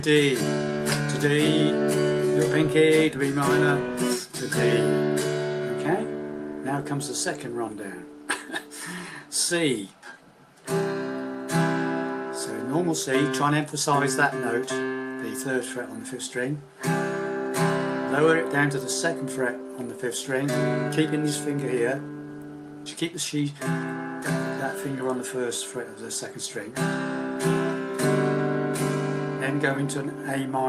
D. To D, little pinky, to B minor to D. Okay? Now comes the second rundown. C. So normal C, try and emphasise that note, the third fret on the fifth string. Lower it down to the second fret fifth string, keeping this finger here, to keep the sheet, that finger on the first fret of the second string. Then go into an A